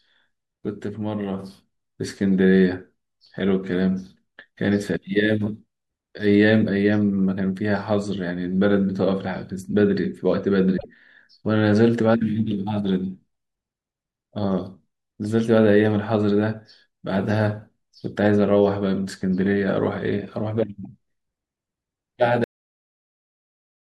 كنت في مره في اسكندريه حلو الكلام كانت في ايام ايام ايام ما كان فيها حظر يعني البلد بتقف لحد بدري في وقت بدري وانا نزلت بعد الحظر ده. اه نزلت بعد ايام الحظر ده بعدها كنت عايز اروح بقى من اسكندريه اروح ايه اروح بقى بعد